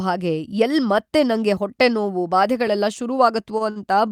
ಹಾಗೆ ಎಲ್ಲ್‌ ಮತ್ತೆ ನಂಗ್ ಹೊಟ್ಟೆ ನೋವು, ಬಾಧೆಗಳೆಲ್ಲ ಶುರುವಾಗತ್ವೋ ಅಂತ‌